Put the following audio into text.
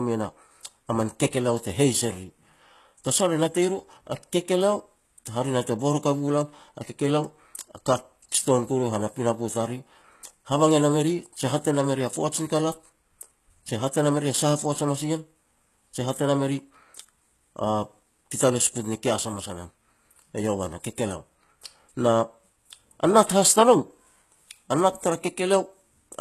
home na a man kekeleo te heis e riri tara sah re natei ru a kekeleo hare na te bor hakap gu lan, a kekeleo a ka jitoun koru hana pinapo tariri, habang e nam e ri jia hat e nam e ri a poaj ni kalat, je hat e nam e ri sah a poaj hamas i ien, je hat e nam e ri a pital e sukut ni kias hamas a nam. Eiau wan a kekeleo na a nat has tanou, a nat tara kekeleo